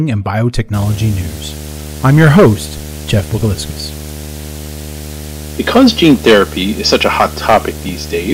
and Biotechnology News. I'm your host, Jeff Buguliskis. Because gene therapy is such a hot topic these days,